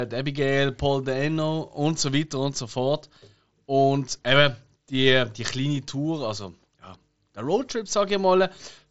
Abigail, Paul Dano und so weiter und so fort. Und eben die, die kleine Tour, also ja, der Roadtrip, sage ich mal,